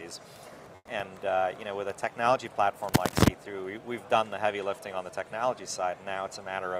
And uh, you know, with a technology platform like C3, we, have done the heavy lifting on the technology side. Now it's a matter